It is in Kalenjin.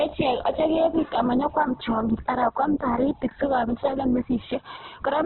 ichek ibite amanyokwam tyong'ik anan ko toritik, kora